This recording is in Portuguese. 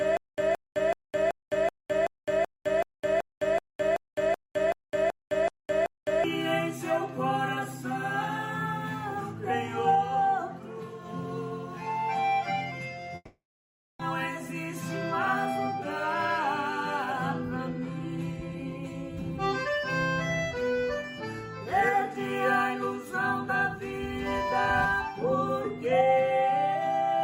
que em seu coração, Senhor.